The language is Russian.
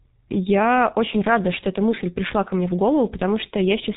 я очень рада, что эта мысль пришла ко мне в голову, потому что я сейчас